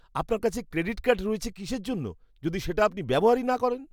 আপনার কাছে credit card রয়েছে কিসের জন্য যদি সেটা আপনি ব্যবহারই না করেন?